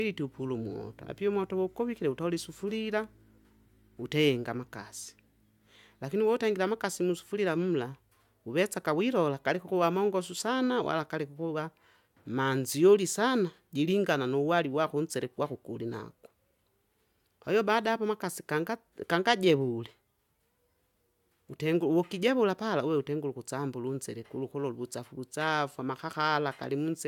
kibiriti upulu moto, apya umoto ukuvikile utoli sufulila, utenga magasi. Lakini wotengile magasi msufulila mula, wuvetsaga wilola galihuva mongosu sana wala gali huhuva manzyoli sana, jilingana nu wali waho ntsele gwaho gulina, kwaiyo bada yapo makasi ganga- gangajehule, utengu- ukijehula pala uve utengulu kutsambulu nzele hulu kulolu utsafu- utsafu amahahala gali munzele